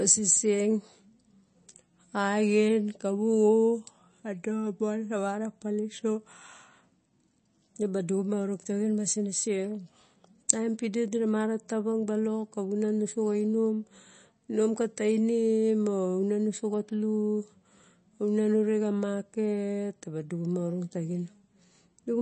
seseg. xien kavuvu a domon na mara peleso na ba duguma xho taginka senseg, tim pelde de mara tavin bilong ka guron muso a xanom, nomka tinm or xunu ouso galu xunum ure ga market tavadu guma a horo tagine. Duguma